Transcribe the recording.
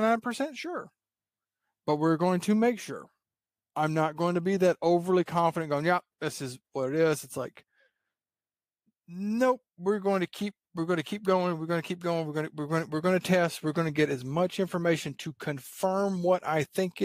99% sure, but we're going to make sure. I'm not going to be that overly confident going, yep, yeah, this is what it is. It's like, nope, we're going to keep, we're going to keep going. We're going to keep going. We're going to, we're going to, we're going to test. We're going to get as much information to confirm what I think